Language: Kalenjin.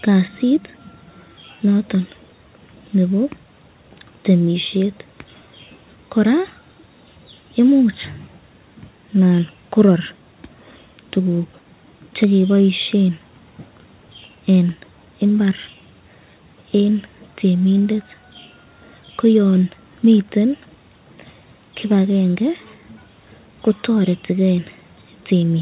noton nebo temisyet, koraa imuch Nan korar tukuk chekiboisyen eng imbar eng temindet, ko yan miten kibakenge ko toretiken temik